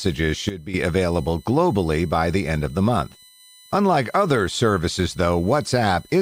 messages should be available globally by the end of the month. Unlike other services, though, WhatsApp